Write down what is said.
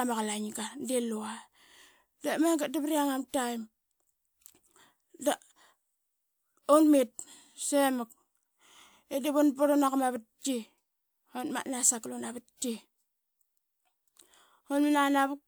tama qalai ga de luva. Dep magat da vriang ama taim dunmit semak ip luna purl unaq a mavatki. ungae martkai dunman anavuk